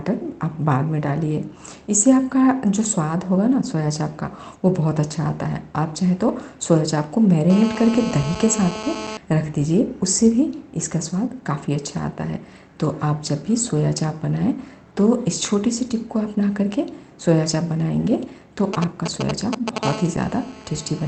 आप बाद में डालिए इससे आपका जो स्वाद होगा ना सोया चाप का वो बहुत अच्छा आता है आप चाहे तो सोया चाप को मैरिनेट करके दही के साथ में रख दीजिए उससे भी इसका स्वाद काफ़ी अच्छा आता है तो आप जब भी सोया चाप बनाएं तो इस छोटी सी टिप को अपना करके सोया चाप बनाएंगे तो आपका सोया चाप बहुत ही ज़्यादा टेस्टी बनेगा